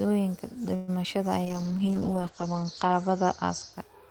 Shahaadooyinka dhimashada ayaa muhiim u ah qabanqaabada aaska.